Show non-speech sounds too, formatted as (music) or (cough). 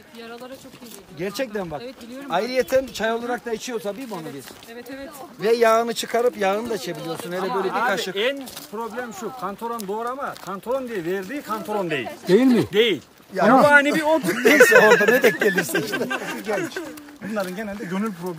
Evet yaralara çok iyi Gerçekten bak. Evet biliyorum. Ayrıyeten çay olarak da içiyor tabii mi onu biz? Evet evet. Ve yağını çıkarıp yağını da içebiliyorsun. Hele böyle bir Abi kaşık. en problem şu. Kantoron doğru ama kantoron diye verdiği kantoron değil. Değil mi? Değil. Yani Ama hani bir ot (laughs) Neyse orada ne denk gelirse işte. Gelmiş bunların genelde gönül problemleri